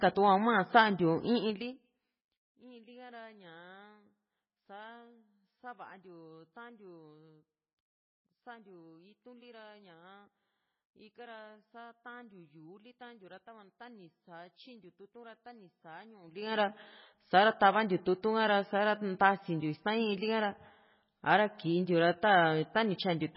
tuu hua santiu i´iin li i´iin likara ñaa saa savantiu tantiu santiu itu´nli ra ñaa ika´ra sa tantiu yuuli tantiu ra tava taani tyintiu tutu ra tani saa ñu´uli kara sa´ra tavantiu tutu ha´ra sa´ra ntasintiu istaa i´iinlika ra a´ra kiintiu ra nta tani tyantiu